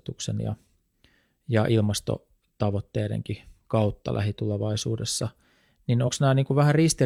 ja, ja ilmastotavoitteidenkin kautta lähitulevaisuudessa. Niin onko nämä niinku vähän